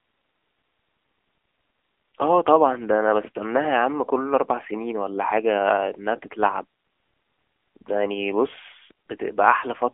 اه طبعا ده أنا بستناها يا عم كل أربع سنين ولا حاجة إنها تتلعب يعني بص بتبقى احلى